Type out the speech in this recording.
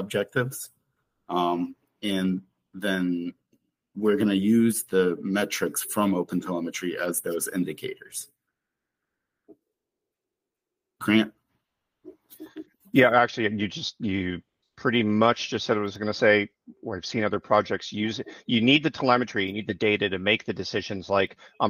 objectives. Um, and then we're going to use the metrics from open telemetry as those indicators. Grant? Yeah, actually, you just you pretty much just said I was going to say, or I've seen other projects use it. You need the telemetry, you need the data to make the decisions like I'm